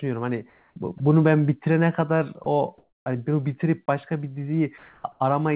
düşünüyorum. Hani bu- bunu ben bitirene kadar o hani bunu bitirip başka bir diziyi a- arama